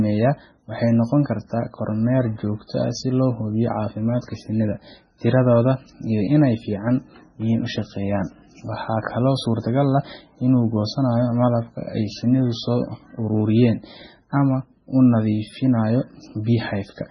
sameynayo waxay noqon kartaa kormeer joogto ah si loo hubiyo caafimaadka shinnida, tiradooda, iyo inay si fiican u shaqeyan. Waxaa kaloo suuragal ah inuu goosanayo malabka ay shinnidu soo ururiyeen, ama uu nadiifinayo beehives ka